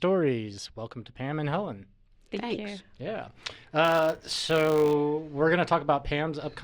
stories. Welcome to Pam and Helen. Thank Thanks. you. Yeah. Uh, so we're going to talk about Pam's upcoming